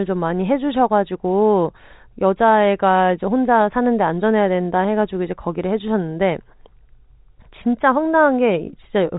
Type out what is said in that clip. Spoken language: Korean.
좀 많이 해주셔가지고 여자애가 이제 혼자 사는데 안전해야 된다 해가지고 이제 거기를 해주셨는데 진짜 황당한 게 진짜